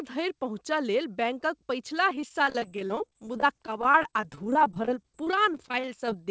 धरि पहुँचय लेल बैंकक पछिला हिस्सा लग गेलहुँ, मुदा कबाड़ आ धूरा भरल पुरान फाइलसभ